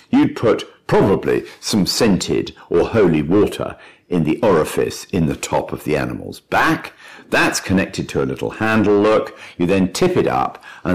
You'd put probably some scented or holy water in the orifice in the top of the animal's back. That's connected to a little handle look. You then tip it up, and